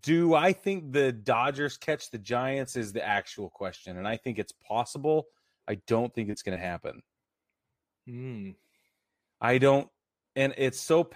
do I think the Dodgers catch the Giants is the actual question, and I think it's possible. I don't think it's going to happen. Hmm. I don't, and it's so